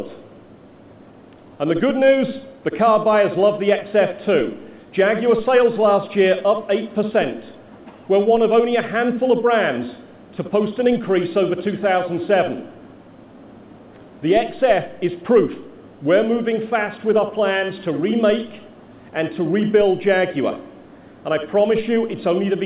And the good news, the car buyers love the XF too. Jaguar sales last year up 8%. We're one of only a handful of brands to post an increase over 2007. The XF is proof we're moving fast with our plans to remake and to rebuild Jaguar. And I promise you, it's only the